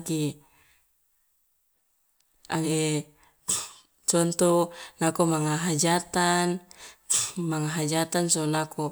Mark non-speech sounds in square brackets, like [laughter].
tagi, ange [hesitation] [noise] contoh, nako manga hajatan [noise] manga hajatan so nako